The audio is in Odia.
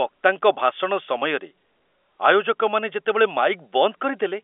ବକ୍ତାଙ୍କ ଭାଷଣ ସମୟରେ ଆୟୋଜକମାନେ ଯେତେବେଳେ ମାଇକ୍ ବନ୍ଦ କରିଦେଲେ